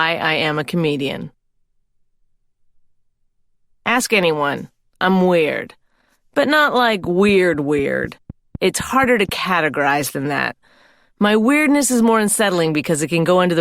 I Am a Comedian. Ask anyone. I'm weird. But not like weird, weird. It's harder to categorize than that. My weirdness is more unsettling because it can go under the